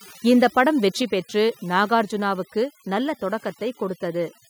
இந்தப் படம் வெற்றி பெற்று நாகார்ஜுனாவுக்கு நல்ல தொடக்கத்தைக் கொடுத்தது.